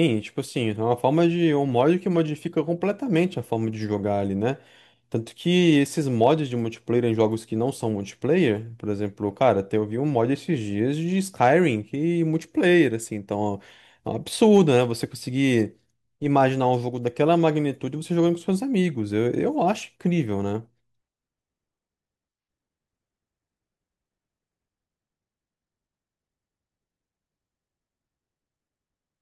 tipo assim, é uma forma de um mod que modifica completamente a forma de jogar ali, né? Tanto que esses mods de multiplayer em jogos que não são multiplayer, por exemplo, cara, até eu vi um mod esses dias de Skyrim que multiplayer, assim, então é um absurdo, né? Você conseguir imaginar um jogo daquela magnitude você jogando com seus amigos. Eu, eu acho incrível, né?